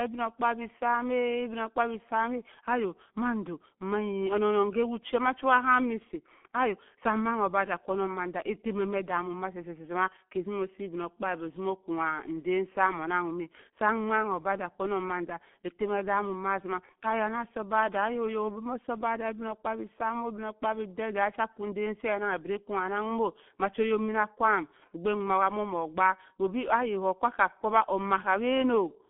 ibinokpaabyi samna ibinok pabyi sawu m-a ayio mando onnong ka wo che machi oham si ayio sa wanng obadda sa annong manda ettem eme edomm-o ma zeu-zeh ma ke wo si ibinokpaabyi osimoo okbua edan zam onnong momma si ewanng obadda kwo onnong man-da ettem edamun ma sima ayi anna si obadda ayi ohok omosi obadda ibinokpaabyi sam ibino kpaabyi de edan sa akonyi adan se annan he biri konni annan momoo macha okok minna kwaam obgh wa mommo obaak odi ayi ko kwa kawa oma ka wanno